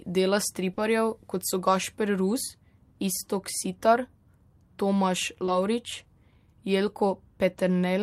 dela striparjev, kot so Gašper Rus, Iztok Sitar, Tomaž Lavrič, Jelko Peternelj,